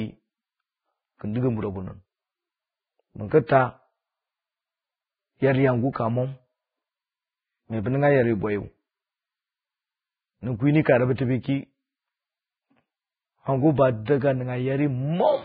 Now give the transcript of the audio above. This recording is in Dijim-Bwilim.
kən dəggi a mura bʊnnən, bəng kə taa yari a gʊ ka mwam, me bə nəngnga yari bwaiyʊ, nən kwini ka rə bətəbi ki, hangʊ ba dəg ga a nəngnga yari mwam